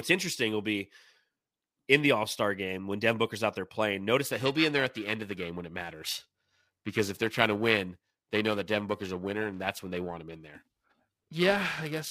What's interesting will be in the all-star game when Devin Booker's out there playing, notice that he'll be in there at the end of the game when it matters. Because if they're trying to win, they know that Devin Booker's a winner and that's when they want him in there. Yeah, I guess